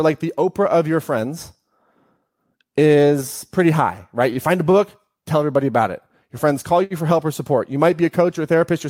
like the Oprah of your friends is pretty high, right? You find a book, tell everybody about it. Your friends call you for help or support. You might be a coach or a therapist